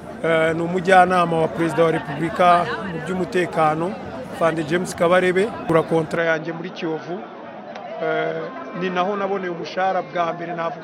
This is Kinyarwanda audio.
eh, ni umujyanama wa perezida wa repubulika mu by'umutekano fande james kabarebe kura kontara yanjye muri kiyovu ni naho naboneye umushahara bwa mbere navuga